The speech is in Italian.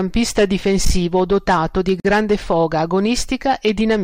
difensivo dotato di grande foga agonistica e